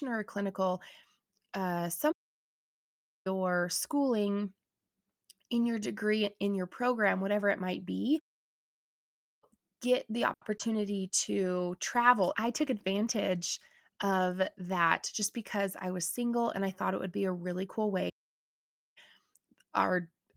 or a clinical, uh, somewhere your schooling in your degree, in your program, whatever it might be, get the opportunity to travel. I took advantage of that just because I was single and I thought it would be a really cool way our